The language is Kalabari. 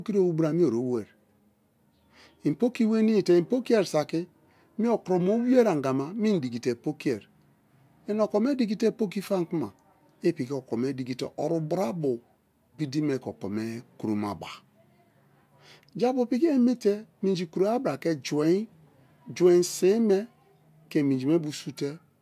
kiri owu bara ane ori owuwe i poki wenii te̱ ipokie saki me okroma owei angame me i dikite pokiye, i okome dikite pokifama kuma i̱ piki okome dikite oru brabo gbidi me ke okome kroma ba jaipu piki emi̱ te̱ mi̱nji̱ kroa-a bra̱ ke juin juin sin me ke mi̱nji̱ me bo̱ su̱ te̱